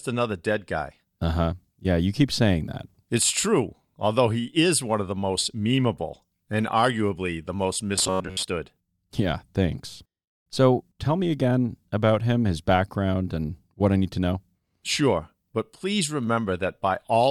another dead guy. Uh huh. Yeah, you keep saying that. It's true, although he is one of the most memeable and arguably the most misunderstood. Yeah, thanks. So tell me again about him, his background, and what I need to know. Sure. But please remember that by all